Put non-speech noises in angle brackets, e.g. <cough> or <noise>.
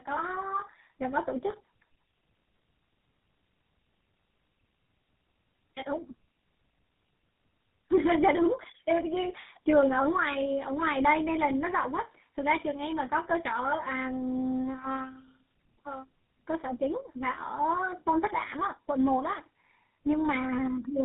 có là có tổ chức dạ đúng <laughs> dạ đúng Ê, cái, trường ở ngoài ở ngoài đây đây là nó rộng á thực ra trường em là có cơ sở à, ờ, ờ, cơ sở chính là ở Tôn Thất Đạm á quận một á nhưng mà Hường-